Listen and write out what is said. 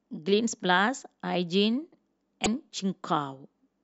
Cleanz Plus Hygin and Gingko